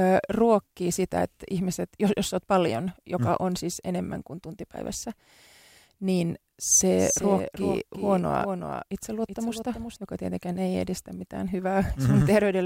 ruokkii sitä, että ihmiset, jos, jos olet paljon, joka mm. on siis enemmän kuin tuntipäivässä, niin se ruokkii huonoa itseluottamusta, joka tietenkään ei edistä mitään hyvää sun mm-hmm. terveydelle